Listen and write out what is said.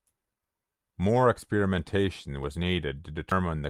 More experimentation was needed to determine the